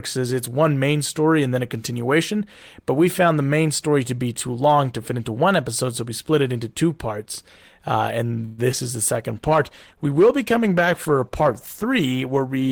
is it's one main story and then a continuation, but we found the main story to be too long to fit into one episode, so we split it into two parts. Uh, and this is the second part. We will be coming back for part three, where we